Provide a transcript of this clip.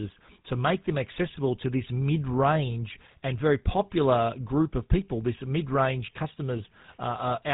to make them accessible to this mid range and very popular group of people. This mid range customers uh, uh,